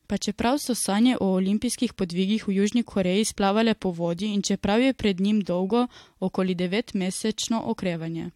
Pa čeprav so sanje o olimpijskih podvigih v Južni Koreji splavale po vodi in čeprav je pred njim dolgo, okoli devetmesečno okrevanje.